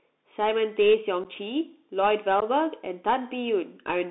Simon Tay Seong Chee Lloyd Valberg and Tan Biyun are in